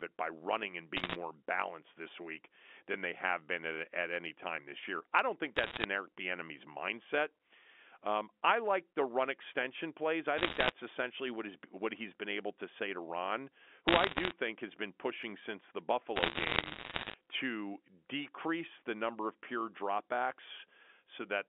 it by running and being more balanced this week than they have been at, at any time this year. I don't think that's in Eric Bieniemy's mindset. Um, I like the run extension plays. I think that's essentially what is what he's been able to say to Ron, who I do think has been pushing since the Buffalo game to decrease the number of pure dropbacks so that